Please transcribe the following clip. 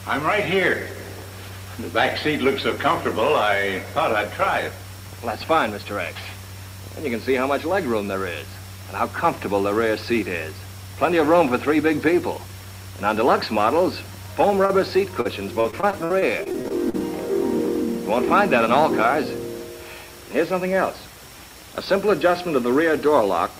I'm right here. The back seat looks so comfortable, I thought I'd try it. Well, that's fine, Mr. X. Then you can see how much legroom there is and how comfortable the rear seat is. Plenty of room for three big people. And on deluxe models, foam rubber seat cushions, both front and rear. You won't find that in all cars. And here's something else. A simple adjustment of the rear door lock